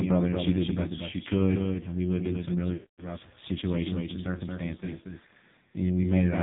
me and my brother, and she did the best she could. And we lived in some really rough situations and circumstances, and we made it out